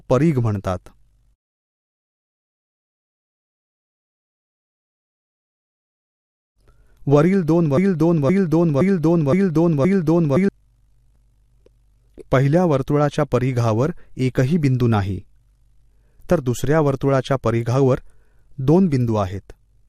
परीघ म्हणतात वरील दोन पहिल्या वर्तुळाच्या परिघावर एकही बिंदू नाही तर दुसऱ्या वर्तुळाच्या परिघावर दोन बिंदू आहेत